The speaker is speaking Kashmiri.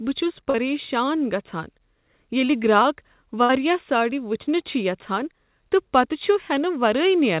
بہ چھُس پریشان گژھان ییلِہ گراکھ واریاہ ساڑِ وچھنِہ چھ یژھان تہٕ پتہٕ چھ ہینہٕ ورٲیی